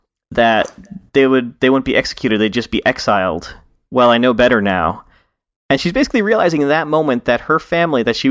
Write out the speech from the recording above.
that they would they wouldn't be executed; they'd just be exiled." Well, I know better now. And she's basically realizing in that moment that her family that she